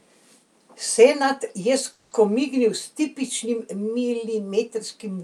Senad je skomignil s tipičnim milimetrskim